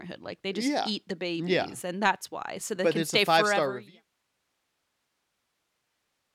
Like they just yeah. eat the babies, yeah. and that's why. So they but can it's stay a five star review young. here, so eh, maybe it's a good thing.